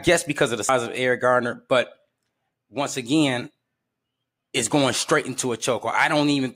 guess because of the size of Eric Garner, but once again, is going straight into a choke. I don't even